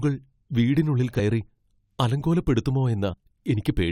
വീടിനുള്ളിൽ കയറി അലങ്കോലപ്പെടുത്തുമോ എന്നാ എനിക്ക് പേടി.